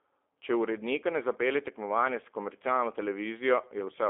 Če urednika ne zapelje tekmovanje s komercialno televizijo, je vse